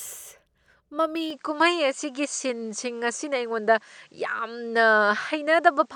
ꯃꯃꯤ ꯀꯨꯝꯍꯩ ꯑꯁꯤꯒꯤ ꯁꯤꯟꯁꯤꯡ ꯑꯁꯤꯅ ꯑꯩꯉꯣꯟꯗ ꯌꯥꯝꯅ ꯍꯩꯅꯗꯕ